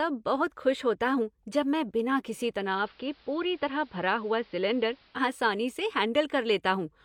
तब बहुत खुश होता हूँ जब मैं बिना किसी तनाव के पूरी तरह भरा हुआ सिलेंडर आसानी से हैंडल कर लेता हूँ